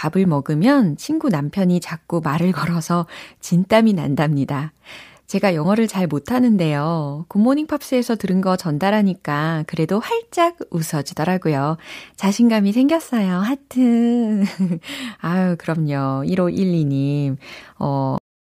밥을 먹으면 친구 남편이 자꾸 말을 걸어서 진땀이 난답니다. 제가 영어를 잘 못하는데요. 굿모닝 팝스에서 들은 거 전달하니까 그래도 활짝 웃어주더라고요. 자신감이 생겼어요. 하트. 아유, 그럼요. 1512님. 어,